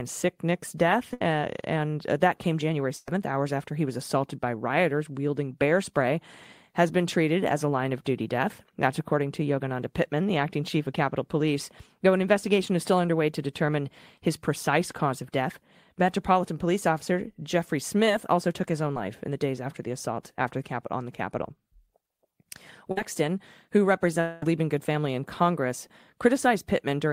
Sicknick's death, uh, and uh, that came January 7th, hours after he was assaulted by rioters wielding bear spray, has been treated as a line of duty death. That's according to Yogananda Pittman, the acting chief of Capitol Police. Though an investigation is still underway to determine his precise cause of death, Metropolitan Police Officer Jeffrey Smith also took his own life in the days after the assault after the Capitol on the Capitol. Wexton, who represents Liebengood family in Congress, criticized Pittman during